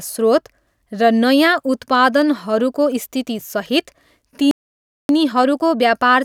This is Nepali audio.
स्रोत र नयाँ उत्पादनहरूको स्थितिसहित तिनीहरूको व्यापार